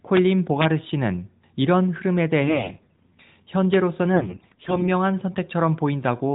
콜린 보가르 씨는 이런 흐름에 대해 현재로서는 현명한 선택처럼 보인다고